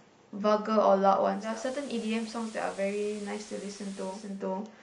vulgar or loud ones lah there are certain E_D_M songs that are very nice to listen to